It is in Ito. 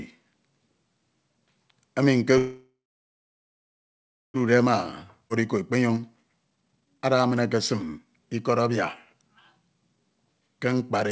emi nkedude ma okmoro iko Ekpenyong ada min ekesim ikod abia ke mkpadenin.